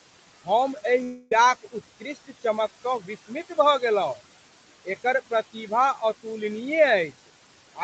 हम एहि हीराक उत्कृष्ट चमकसँ विस्मित भऽ गेलहुँ! एकर प्रतिभा अतुलनीय अछि, आ